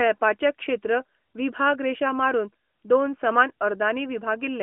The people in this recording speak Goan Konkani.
खेळपाचें क्षेत्र 'विभाग रेशा' मारून दोन समान अर्दांनी विभागिल्लें.